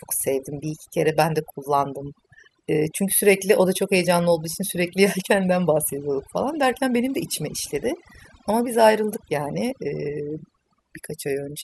çok sevdim. Bir iki kere ben de kullandım. Eee, çünkü sürekli o da çok heyecanlı olduğu için sürekli yelkenden bahsediyorduk falan derken benim de içime işledi. Ama biz ayrıldık yani eee, birkaç ay önce.